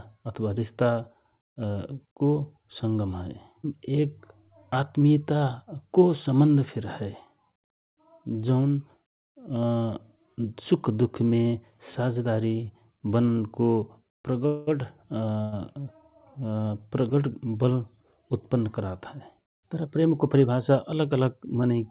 अथवा रिस्ताको संगम हए । आत्मियताको सम्बन्ध फिर हए । जौन सुख दुख मे सझेदारी बननको प्रगढ वल उत्पन्न करात हए तर प्रेमको परभाषा अलग अलग मनैके